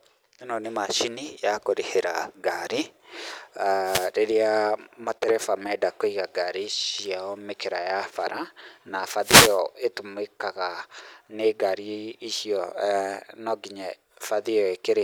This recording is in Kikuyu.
Ĩno nĩ macini ya kũrĩhĩra ngari rĩrĩa matereba menda kũiga ngari ciao mĩkĩra ya bara, na bathi ĩyo ĩtũmĩkaga nĩ ngari icio nonginya bathi ĩyo